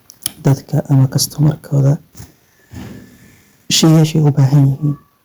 dadakaamah customer Kotha, sheeyka ugu bathanyahin